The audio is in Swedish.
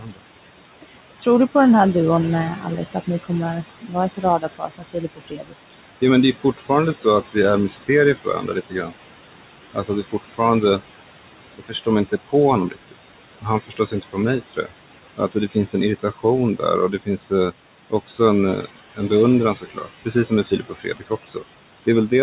varandra. Tror du på den här duon med Alex att ni kommer vara ett radarpar som Filip och Fredrik? Ja men det är fortfarande så att vi är mysterier för varandra lite grann. Alltså att vi fortfarande, jag förstår mig inte på honom riktigt han förstår sig inte på mig tror jag. Att det finns en irritation där och det finns eh, också en, eh, en beundran såklart. Precis som med Filip och Fredrik också. Det är väl det som,